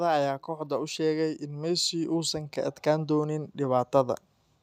ayaa kooxda u sheegay in Messi uusan ka adkaan doonin dhibaatada.